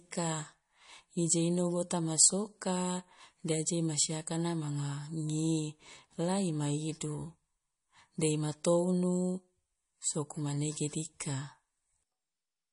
ika, ije ino gota ma soka, de aje i ma si akana manga ngi la i maidu de i ma tounu soko manege dika.